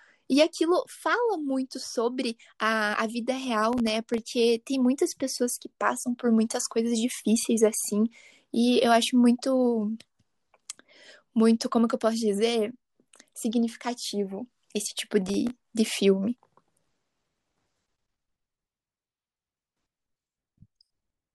E aquilo fala muito sobre a, a vida real, né? Porque tem muitas pessoas que passam por muitas coisas difíceis assim. E eu acho muito, muito, como que eu posso dizer? Significativo esse tipo de, de filme.